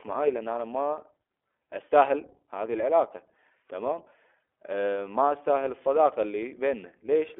معاي لان انا ما استاهل هذه العلاقه تمام أه ما استاهل الصداقه اللي بيننا ليش